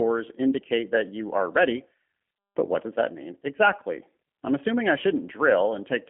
scores indicate that you are ready, but what does that mean exactly? I'm assuming I shouldn't drill and take